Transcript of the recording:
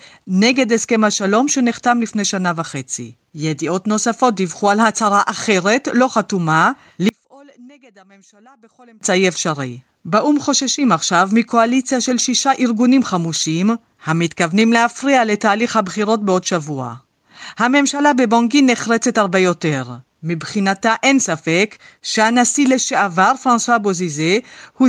נגד הסכם השלום שנחתם לפני שנה וחצי. ידיעות נוספות דיווחו על הצהרה אחרת, לא חתומה, לפעול נגד הממשלה בכל אמצעי אפשרי. באו"ם חוששים עכשיו מקואליציה של שישה ארגונים חמושים, המתכוונים להפריע לתהליך הבחירות בעוד שבוע. הממשלה בבונגי נחרצת הרבה יותר. מבחינתה אין ספק שהנשיא לשעבר פרנסואה בוזיזה הוא